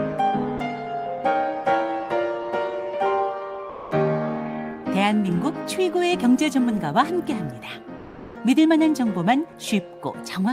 대한민국 최고의 경제 전문가와 함께합니다. 믿을 만한 정보만 쉽고